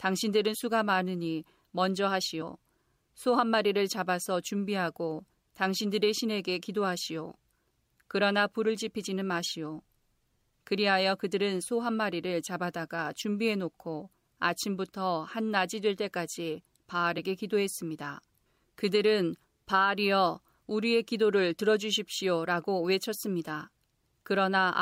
당신들은 수가 많으니 먼저 하시오. 소 한 마리를 잡아서 준비하고 당신들의 신에게 기도하시오. 그러나 불을 지피지는 마시오. 그리하여 그들은 소 한 마리를 잡아다가 준비해 놓고 아침부터 한낮이 될 때까지 바알에게 기도했습니다. 그들은 바알이여 우리의 기도를 들어주십시오 라고 외쳤습니다. 그러나